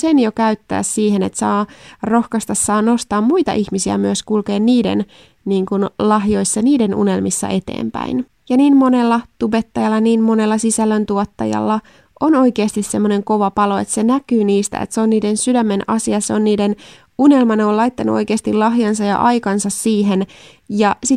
sen jo käyttää siihen, että saa rohkaista, saa nostaa muita ihmisiä myös kulkea niiden niin kun lahjoissa, niiden unelmissa eteenpäin. Ja niin monella tubettajalla, niin monella sisällöntuottajalla on oikeasti semmoinen kova palo, että se näkyy niistä, että se on niiden sydämen asia, se on niiden unelmana on laittanut oikeasti lahjansa ja aikansa siihen. Ja sitten